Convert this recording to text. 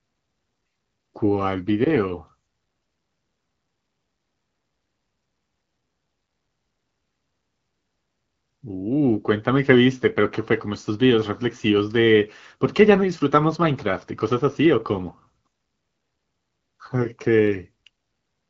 ¿Cuál video? Uh, cuéntame qué viste, pero qué fue como estos videos reflexivos de ¿por qué ya no disfrutamos Minecraft y cosas así o cómo? Ok,